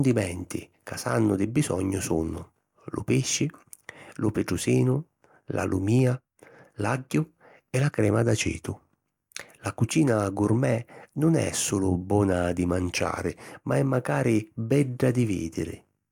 cundimenti ca s'hannu di bisognu sunnu: lu pisci, lu pitrusinu, la lumìa, l’agghiu e la crema d'acìtu. La cucina Gourmet nun è sulu bona di manciari ma è macari bedda di vidiri.